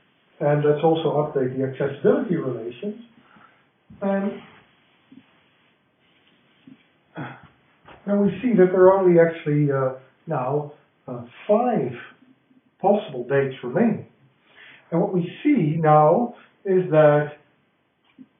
And let's also update the accessibility relations. And And we see that there are only actually uh, now uh, five possible dates remaining. And what we see now is that